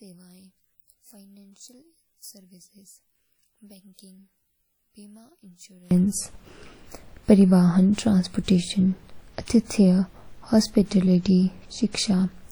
सेवाएं, financial services, banking. बीमा, insurance. परिवहन, ट्रांसपोर्टेशन, आतिथ्य, हॉस्पिटैलिटी। शिक्षा,